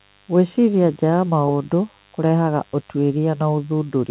Gwĩciria nja ya maũndũ kũrehaga ũtuĩria na ũthundũri